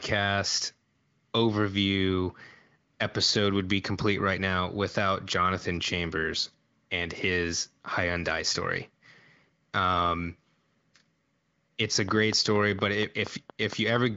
podcast overview episode would be complete right now without Jonathan Chambers and his Hyundai story. Um, it's a great story, but if if you ever